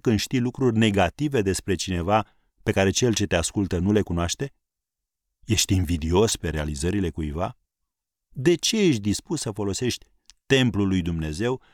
când știi lucruri negative despre cineva pe care cel ce te ascultă nu le cunoaște? Ești invidios pe realizările cuiva? De ce ești dispus să folosești templul lui Dumnezeu